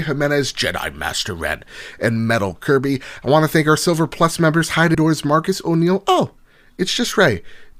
Jimenez, Jedi Master Red, and Metal Kirby. I want to thank our Silver Plus members, Hide Indoors, Marcus O'Neill, oh, it's just Ray.